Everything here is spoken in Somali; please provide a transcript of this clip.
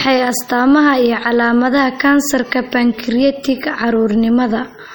maxay astaamaha iyo calaamadaha kansarka Pancreatic, carruurnimada?